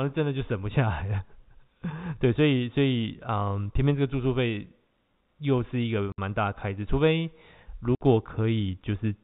后真的就省不下来了。对，所以所以嗯，偏偏这个住宿费又是一个蛮大的开支，除非如果可以就是